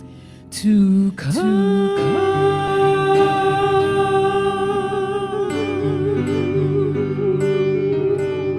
to come?